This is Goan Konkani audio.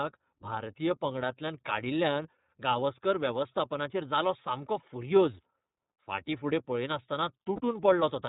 भारतीय पंगडांतल्यान काडिल्ल्यान गावस्कर वेवस्थापनाचेर जालो सामको फुर्योज. फाटीफुडें पळयनासतना तुटून पडलो तो